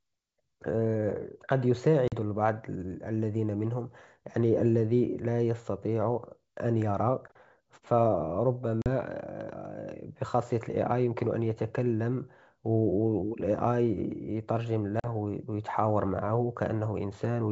آه، قد يساعد البعض ال- الذين منهم يعني الذي لا يستطيع أن يرى فربما آه، بخاصية ال AI يمكن أن يتكلم وال AI يترجم له وي- ويتحاور معه كأنه إنسان